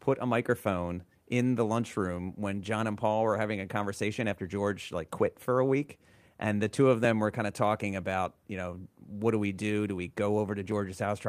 put a microphone in the lunchroom when John and Paul were having a conversation after George like quit for a week and the two of them were kind of talking about you know what do we do do we go over to george's house try